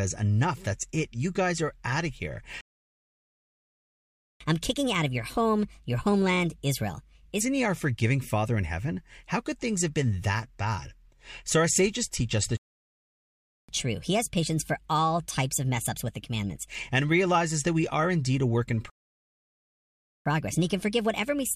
Enough, that's it, you guys are out of here. I'm kicking you out of your home, your homeland, Israel. Isn't He our forgiving Father in heaven? How could things have been that bad? So our sages teach us the true. He has patience for all types of mess ups with the commandments and realizes that we are indeed a work in progress and he can forgive whatever